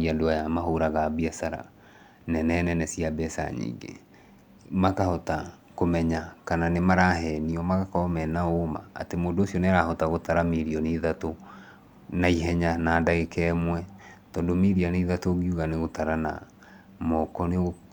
andũ aya mahũraga biacara nene nene cia mbeca nyingĩ makahota kũmenya kana nĩmarahenio, magakorwo mena ũma, atĩ mũndũ ũcio nĩ arahota gũtara mirioni ithatũ naihenya, na ndagĩka ĩmwe. Tondũ mirioni ithatũ ũngiuga nĩ gũtara na moko nĩ